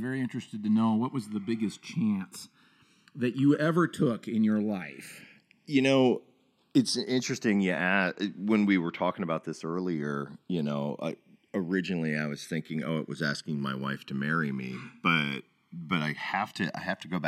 very interested to know what was the biggest chance that you ever took in your life? You know, it's interesting. Yeah, when we were talking about this earlier, you know, uh, originally I was thinking, oh, it was asking my wife to marry me, but but I have to I have to go